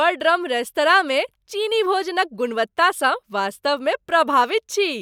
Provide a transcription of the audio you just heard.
Drum रेस्तरांमे चीनी भोजनक गुणवत्तासँ वास्तवमे प्रभावित छी।